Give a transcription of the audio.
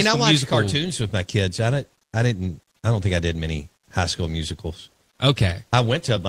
School I watched musical. cartoons with my kids. I didn't. I didn't. I don't think I did many High School Musicals. Okay. I went to a